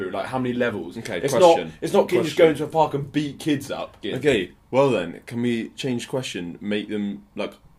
through? Like how many levels? Okay, it's question. Not, it's not question. just going to a park and beat kids up. Kids. Okay, well then, can we change question? Make them like